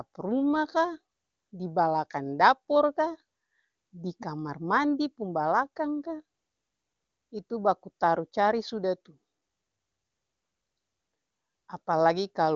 ruma ka, dibalang dapor ka, dikamar mandi pung balakang ka, itu bakuntaru cari suda tuh. Apalagi kalu